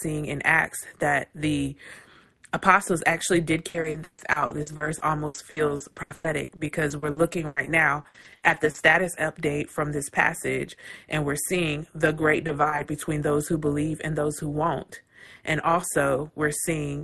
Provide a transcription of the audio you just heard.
seeing in Acts that the apostles actually did carry this out. This verse almost feels prophetic because we're looking right now at the status update from this passage and we're seeing the great divide between those who believe and those who won't. And also, we're seeing